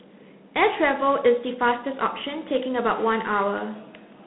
air travel is the fastest option taking about one hour